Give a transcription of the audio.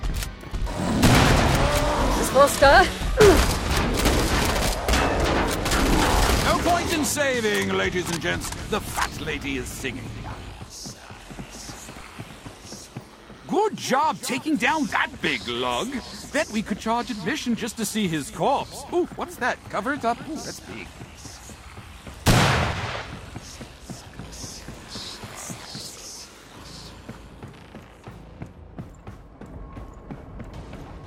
Mrs. Foster? No point in saving, ladies and gents. The fat lady is singing. Good job taking down that big lug. Bet we could charge admission just to see his corpse. Ooh, what's that? Cover it up. Ooh, that's big.